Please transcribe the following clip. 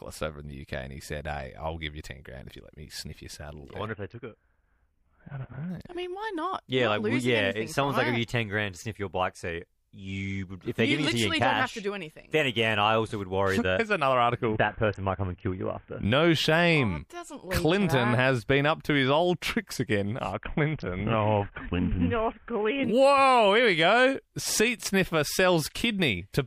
over in the UK, and he said, "Hey, I'll give you ten grand if you let me sniff your saddle." I wonder if they took it. I don't know. I mean, why not? Yeah, You're like yeah, if someone's like give you ten grand to sniff your bike seat, you would if they're you giving to you literally don't have to do anything. Then again, I also would worry that There's another article. that person might come and kill you after. No shame. Oh, doesn't Clinton has been up to his old tricks again. Ah, Clinton. Oh, Clinton. not Clint. Whoa, here we go. Seat sniffer sells kidney to